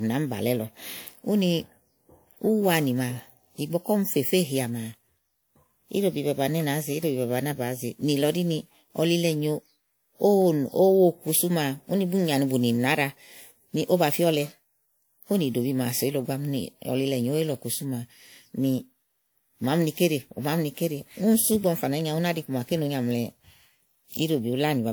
nì ámìbàlɛ̀ lɔ úni waanì maa ìgbè màaké ɔmi fè heà maa íɖòbi baba ni áwá bàáá ze íɖòbi baba áwá bàáá ze úni ɔlilɛ nyòo ówo ku sú maa ùni úni nyì aní bù nìmì nàáɖa ni ówó ba fíɔlɛ. ówò nìɖòbi màa sò. Ogo ámi ɔlilɛ nyòoówó ílɔ̀ku sú maa ni màámi ni kéɖè, màámi ni kéɖè úni sú ígbɔ ɔmi fà nàányi awu ú ná ɖi iku maké nyaà mlɛɛ, íɖòbi lánì